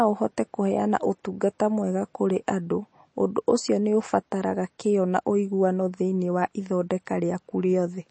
ũhote kũheana ũtungata mwega kũrĩ andũ, ũndũ ũcio nĩ ũbataraga kĩyo na ũiguano thĩinĩ wa ithondeka rĩaku rĩothe.